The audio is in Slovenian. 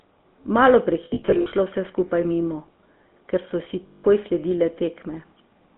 Malo prehitro je šlo vse skupaj mimo, ker so si takoj sledile tekme.